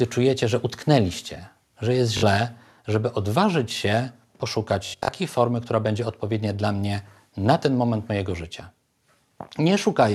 czujecie, że utknęliście, że jest źle, żeby odważyć się poszukać takiej formy, która będzie odpowiednia dla mnie na ten moment mojego życia. Nie szukając